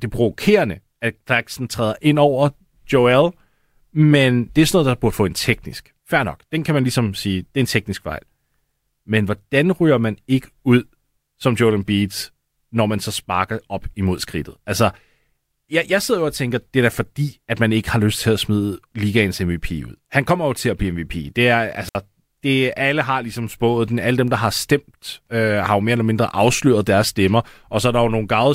er provokerende, at Clarkson træder ind over Joel, men det er sådan noget, der burde få en teknisk. Fair nok, den kan man ligesom sige, det er en teknisk fejl. Men hvordan ryger man ikke ud som Jordan Beats, når man så sparker op imod skridtet? Altså, jeg, jeg sidder jo og tænker, det er da fordi, at man ikke har lyst til at smide ligaens MVP ud. Han kommer jo til at blive MVP. Det er altså, det alle har ligesom spået den. Alle dem, der har stemt, øh, har jo mere eller mindre afsløret deres stemmer. Og så er der jo nogle gavede